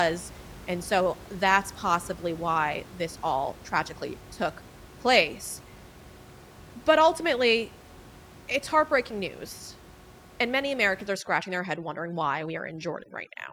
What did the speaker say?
was. And so that's possibly why this all tragically took place. But ultimately, it's heartbreaking news. And many Americans are scratching their head wondering why we are in Jordan right now.